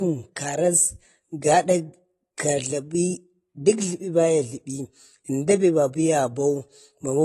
karas gadak kajlabi, dək jlbibe ya jləbi əmdabe bebi ya bau mama